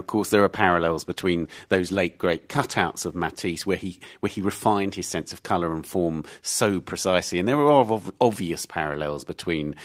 of course there are parallels between those late great cutouts of Matisse, where he where he refined his sense of colour and form so precisely, and there are obvious parallels between